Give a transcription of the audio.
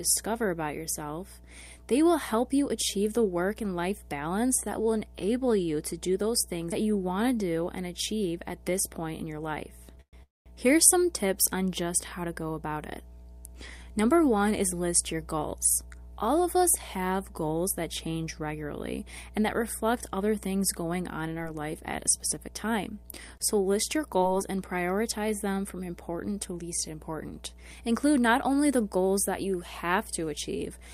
discover about yourself, they will help you achieve the work and life balance that will enable you to do those things that you want to do and achieve at this point in your life. Here's some tips on just how to go about it. Number one is list your goals all of us have goals that change regularly and that reflect other things going on in our life at a specific time. So list your goals and prioritize them from important to least important. Include not only the goals that you have to achieve,